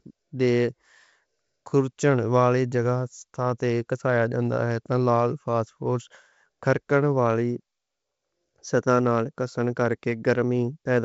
دے کھرچن والی ستھان نال کسن کرکے گرمی پیدا